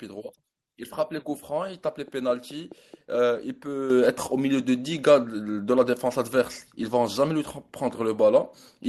droit. Il frappe les coups francs, il tape les pénaltys. Euh, il peut être au milieu de 10 gars de, de la défense adverse. Ils vont jamais lui tra- prendre le ballon.